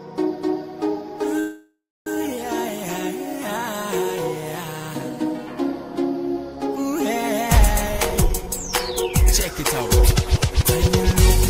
Check it out. When you look